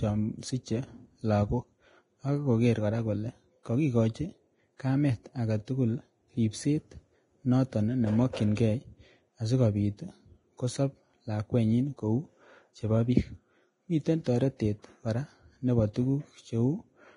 cho sichei lakok ak koker kora kole kakikochi kamet age tugul ripset noton nemokchingei asikobit kosop lakwenyi kou chebo biik miten toretet kora nebo tukuk cheu